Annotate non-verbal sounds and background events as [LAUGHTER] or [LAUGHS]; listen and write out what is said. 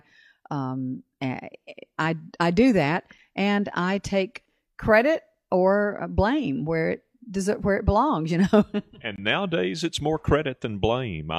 um, eh, eh, I I do that and I take credit or uh, blame where it does it where it belongs, you know. [LAUGHS] and nowadays it's more credit than blame.